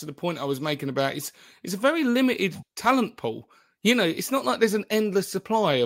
to the point I was making about it's it's a very limited talent pool. You know, it's not like there's an endless supply of